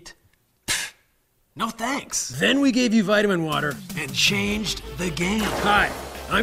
Pfft, no thanks. Then we gave you vitamin water and changed the game. Hi. I'm